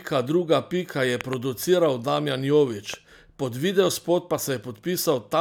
Pika Druga Pika je produciral Damjan Jovič, pod videospot pa se je podpisal